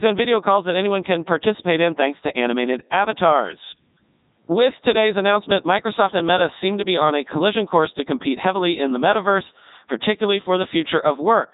and video calls that anyone can participate in thanks to animated avatars. With today's announcement, Microsoft and Meta seem to be on a collision course to compete heavily in the metaverse, particularly for the future of work.